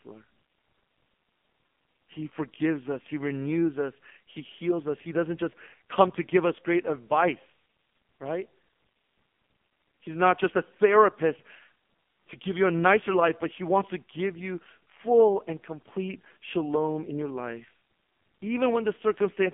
He forgives us, He renews us, He heals us. He doesn't just come to give us great advice, right? He's not just a therapist to give you a nicer life, but He wants to give you full and complete shalom in your life. Even when the circumstances